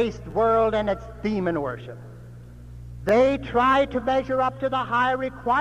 world and its demon worship. They try to measure up to the high requirements